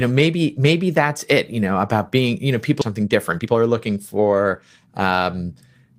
know maybe maybe that's it you know about being you know people something different people are looking for um,